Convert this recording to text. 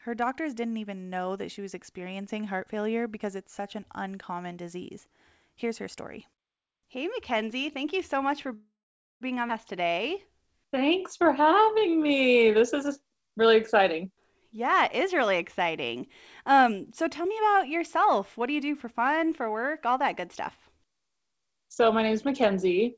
Her doctors didn't even know that she was experiencing heart failure because it's such an uncommon disease. Here's her story. Hey, Makenzie, thank you so much for being on podcast today. Thanks for having me. This is really exciting. Yeah, it is really exciting. Um, so tell me about yourself. What do you do for fun, for work, all that good stuff? So my name is Makenzie,